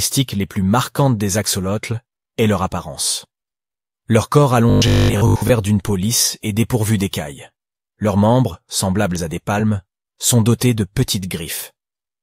les plus marquantes des axolotls est leur apparence. Leur corps allongé est recouvert d'une peau lisse et dépourvu d'écailles. Leurs membres, semblables à des palmes, sont dotés de petites griffes.